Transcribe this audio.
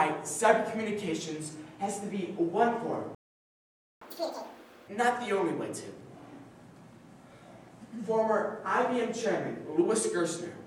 cyber communications has to be one form to communicate, not the only way to. Former IBM chairman Louis Gerstner